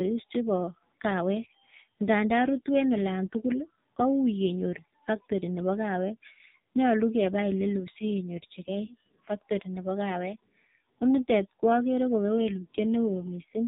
chebo kawek ngandan rutu en lon tugul kouiy kenyor factory nebo kawek. Nyolu keba ole loo sikenyorjige factory nebo kawek ko nitet ko agere ko kewelutiet neo mising